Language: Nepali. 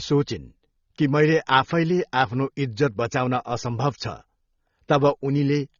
सोचिन् कि मैले आफैले आफ्नो इज्जत बचाउन असम्भव छ, तब उनीले